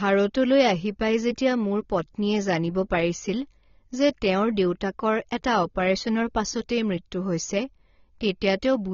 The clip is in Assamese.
ভাৰতলৈ আহি পাই যেতিয়া মোৰ পত্নীয়ে জানিব পাৰিছিল যে তেওঁৰ দেউতাকৰ এটা অপাৰেশ্যনৰ পাছতেই মৃত্যু হৈছে তেতিয়া তেওঁ